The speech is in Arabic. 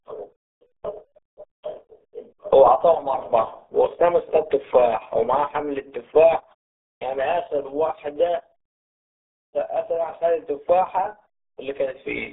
هو عطاهم أربعة والخامس خد تفاح ومعاه حمل التفاح يعني آخر واحدة آخر واحد خد التفاحة اللي كانت في إيده